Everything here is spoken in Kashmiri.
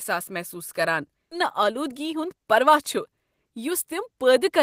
احساس محسوس کران نہٕ آلودگی ہُنٛد پروا چھ یس تم پٲدٕ